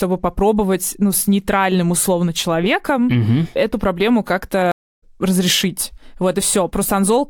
чтобы попробовать, ну, с нейтральным условно человеком угу. эту проблему как-то разрешить. Вот и все. Просто Анзол